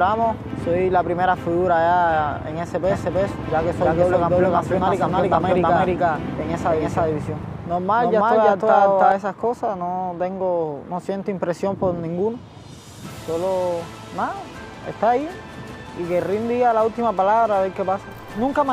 kilogramos, soy la primera figura ya en ese peso, ya que soy doble campeón nacional y campeón de América en esa división. Normal, ya estoy adaptado a esas cosas, no tengo, no siento impresión por ninguno, solo más, está ahí y que rindiga la última palabra a ver qué pasa. Nunca me